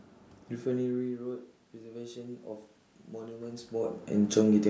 Refinery Road Preservation of Monuments Board and Chong Ghee